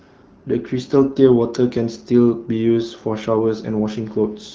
the crystal clear water can still be used for showers and washing clothes